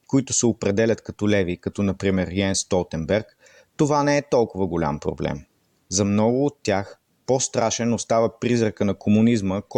които се определят като леви, като например Йен Столтенберг, това не е толкова голям проблем. За много от тях по-страшен остава призрака на комунизма,